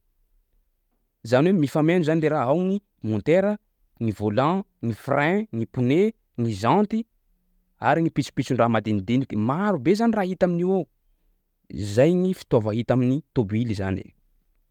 zany hoe mifameno zany le raha. Ao gny môtera, ny volant, ny frein, ny pne, ny janty ary gny pitsopitson-draha madinidiniky, marobe zany raha hita amin'io ao. Zay ny fitaova hita amin'ny tômbily zany.